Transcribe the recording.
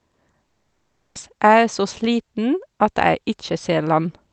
æ e så sliten at æ ikkje ser land.